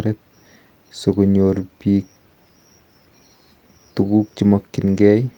ak ngonyor piik tuuguuk chemakchin